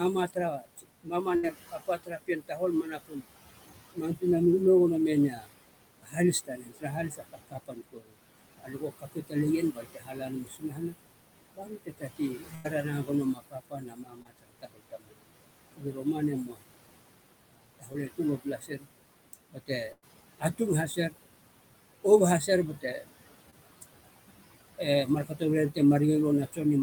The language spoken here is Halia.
Mama tara mama ne papa tara pien tahol ma napun ma antunan nou gono menei a halis tanen taraha a halis a ka kapan koru. Alö go kaku taleien balö te hala nem u sunahana balö te tate hiararanga gono mem a papa na mama tara tahol tamölö, kaba i romane moa, a tahol tölo talaser bate atung haser, obu haser bate, e markato uana temar ngil uana tson i mata na